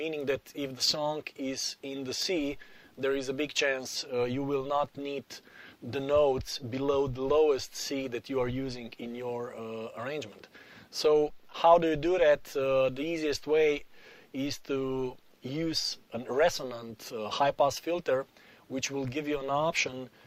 meaning that if the song is in the C, there is a big chance uh, you will not need the notes below the lowest C that you are using in your uh, arrangement. So, how do you do that? Uh, the easiest way is to use a resonant uh, high pass filter, which will give you an option